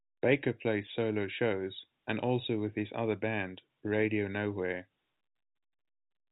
Baker plays solo shows, and also with his other band, Radio Nowhere.